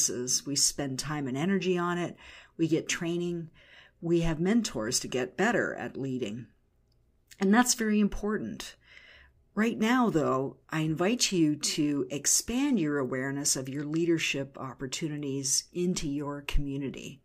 businesses. We spend time and energy on it. We get training. We have mentors to get better at leading. And that's very important. Right now, though, I invite you to expand your awareness of your leadership opportunities into your community